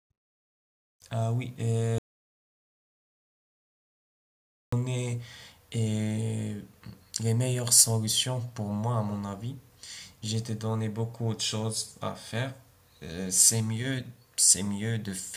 Ah oui, euh, donné euh, les meilleures solutions pour moi, à mon avis. Je t'ai donné beaucoup de choses à faire. Euh, c'est mieux, c'est mieux de